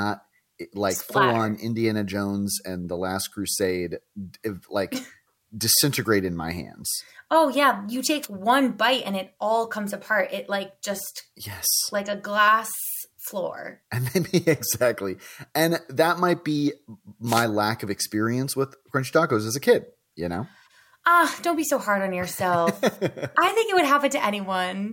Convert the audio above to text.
not it, like full on Indiana Jones and the Last Crusade, if, like disintegrate in my hands. Oh yeah, you take one bite and it all comes apart. It like just yes, like a glass floor. And then exactly. And that might be my lack of experience with crunchy tacos as a kid, you know. Ah, don't be so hard on yourself. I think it would happen to anyone.